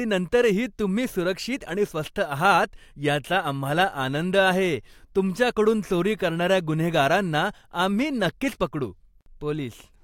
घरफोडीनंतरही तुम्ही सुरक्षित आणि स्वस्थ आहात याचा आम्हाला आनंद आहे. तुमच्याकडून चोरी करणाऱ्या गुन्हेगारांना आम्ही नक्कीच पकडू. पोलीस